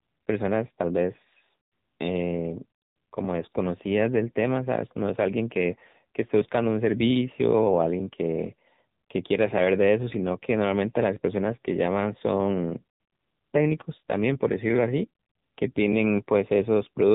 personas tal vez eh, como desconocidas del tema, ¿sabes? No es alguien que, que esté buscando un servicio o alguien que, que quiera saber de eso, sino que normalmente las personas que llaman son técnicos también, por decirlo así, que tienen pues esos